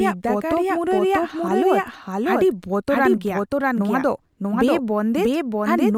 ᱵᱤᱨᱫᱟᱹᱜᱟᱲ ᱨᱮᱭᱟᱜ ᱯᱚᱛᱚᱵ ᱢᱩᱨᱟᱹᱭ ᱨᱮᱭᱟᱜ ᱦᱟᱞᱚᱛ ᱟᱹᱰᱤ ᱵᱚᱛᱚᱨᱟᱱ ᱜᱮᱭᱟ ; ᱱᱚᱶᱟ ᱫᱚ ᱵᱮᱼᱵᱚᱱᱫᱮᱡ